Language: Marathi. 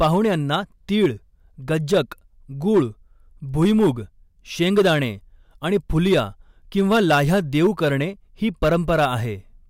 पाहुण्यांना तीळ, गज्जक, गूळ, भुईमुग शेंगदाणे आणि फुलिया किंवा लाह्या देऊ करणे ही परंपरा आहे.